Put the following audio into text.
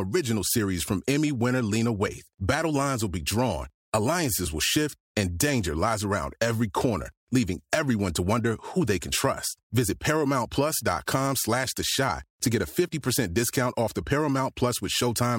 original series from Emmy winner Lena Waithe. Battle lines will be drawn Alliances will shift and danger lies around every corner, leaving everyone to wonder who they can trust. Visit ParamountPlus.com slash The Chi to get a 50% discount off the Paramount Plus with Showtime